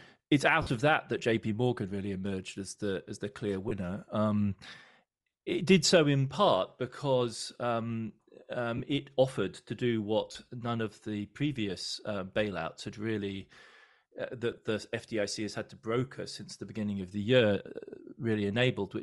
it's out of that that JP Morgan really emerged as the as the clear winner. Um, it did so in part because um, um, it offered to do what none of the previous uh, bailouts had really uh, that the FDIC has had to broker since the beginning of the year uh, really enabled,